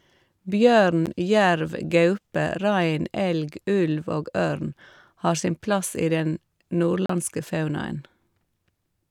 Bjørn, jerv, gaupe, rein, elg, ulv og ørn har sin plass i den nordlandske faunaen.